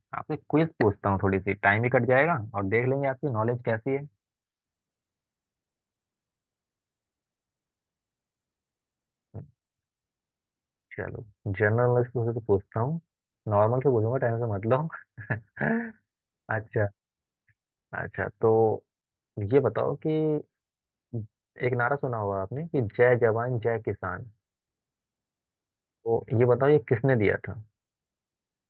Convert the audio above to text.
आपसे क्विज पूछता हूँ थोड़ी सी टाइम भी कट जाएगा और देख लेंगे आपकी नॉलेज कैसी है चलो जनरल नॉलेज से तो पूछता हूँ नॉर्मल से पूछूंगा टाइम से मत लो अच्छा अच्छा तो ये बताओ कि एक नारा सुना होगा आपने कि जय जवान जय किसान तो ये बताओ ये किसने दिया था